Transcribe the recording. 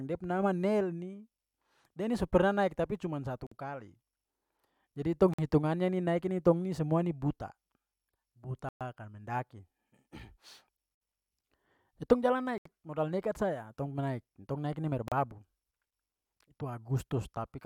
da pe nama nel ni, dia ni su pernah naik tapi cuman satu kali. Jadi tong hitungannya ni naik ini tong in semua ini buta, buta akan mendaki. Kitong jalan naik, modal nekat saja, tong naik, tong naik ini merbabu. Itu agustus tapi